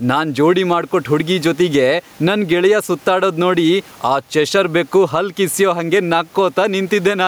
ನಾನ್ ಜೋಡಿ ಮಾಡ್ಕೊಟ್ ಹುಡ್ಗಿ ಜೊತಿಗೆ ನನ್ ಗೆಳೆಯ ಸುತ್ತಾಡೋದ್ ನೋಡಿ ಆ ಚೆಷರ್ ಬೆಕ್ಕು ಹಲ್ಲ್ ಕಿಸ್ಯೋ ಹಂಗೆ ನಕ್ಕೋತ ನಿಂತಿದ್ದೆ